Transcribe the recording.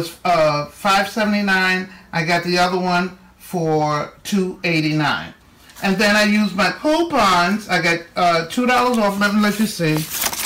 uh, $5.79. I got the other one for $2.89. And then I used my coupons. I got uh, $2 off. Let me let you see.